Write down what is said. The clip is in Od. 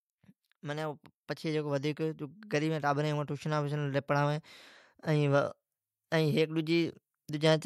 معنی تو گریاں جی ٹابریں ائاں ٹوشن پڑھانویں۔ ڈجی